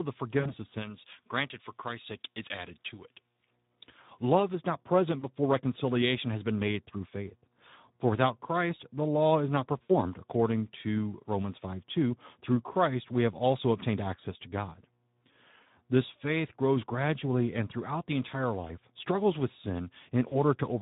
of the forgiveness of sins granted for Christ's sake, is added to it. Love is not present before reconciliation has been made through faith. For without Christ, the law is not performed, according to Romans 5 2. Through Christ, we have also obtained access to God. This faith grows gradually and throughout the entire life, struggles with sin in order to